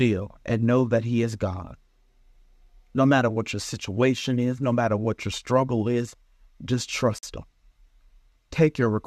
still and know that He is God. No matter what your situation is, no matter what your struggle is, just trust Him. Take your